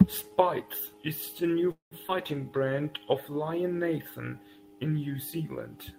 Speight's is the fighting brand of Lion Nathan in New Zealand.